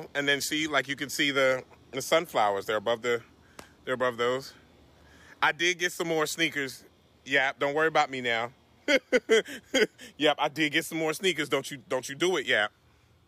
and then see, like you can see the, the sunflowers there above the they're above those. I did get some more sneakers. Yap, don't worry about me now. yep, I did get some more sneakers. Don't you don't you do it, yap.